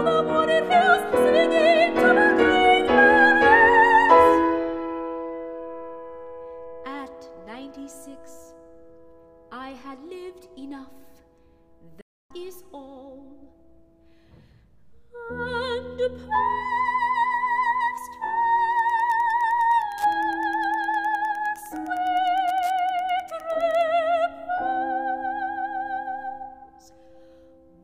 had lived enough, is all. And past sweet repose.